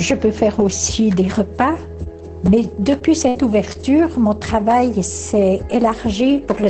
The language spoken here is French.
Je peux faire aussi des repas mais depuis cette ouverture, mon travail s'est élargi pour le